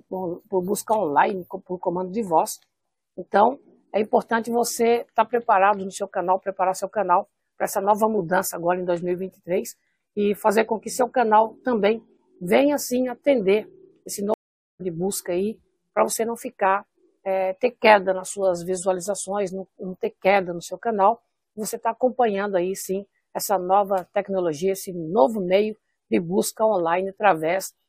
por busca online, por comando de voz. Então, é importante você estar tá preparado no seu canal, preparar seu canal para essa nova mudança agora em 2023 e fazer com que seu canal também venha assim atender esse novo de busca aí, para você não ficar é, ter queda nas suas visualizações, não, não ter queda no seu canal, você está acompanhando aí sim essa nova tecnologia, esse novo meio de busca online através